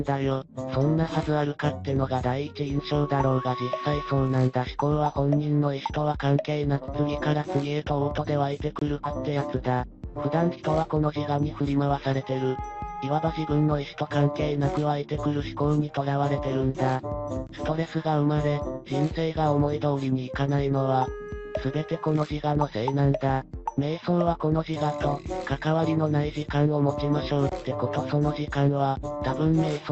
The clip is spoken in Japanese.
だよ。そんなはずあるかってのが第一印象だろうが実際そうなんだ思考は本人の意思とは関係なく次から次へとオートで湧いてくるこ我ってやつだ。普段人はこの自我に振り回されてる。いわば自分の意思と関係なく湧いてくる思考にとらわれてるんだ。ストレスが生まれ、人生が思い通りにいかないのは、全てこの自我のせいなんだ。瞑想はこの自我と関わりのない時間を持ちましょうってことその時間は多分瞑